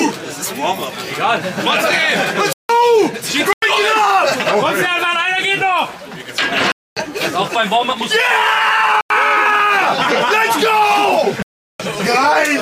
Das ist Warm-up. Egal. What's that? Let's go! Break it up! What's that? Einer geht noch! Auch beim Warm-up muss... Yeah! Let's go! Nein!